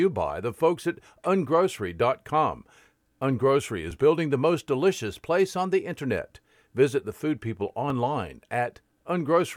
by the folks at ungrocery.com. Ungrocery is building the most delicious place on the internet. Visit the food people online at